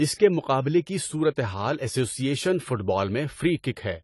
اس کے مقابلے کی صورتحال ایسوسی ایشن فٹ بال میں فری کِک ہے۔